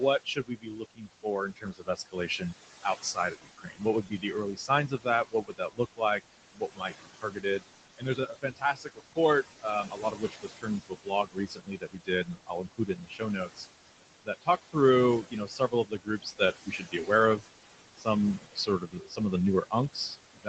what should we be looking for in terms of escalation outside of Ukraine? What would be the early signs of that? What would that look like? What might be targeted? And there's a, a fantastic report, um, a lot of which was turned into a blog recently that we did, and I'll include it in the show notes that talk through you know several of the groups that we should be aware of some sort of some of the newer UNCs that we've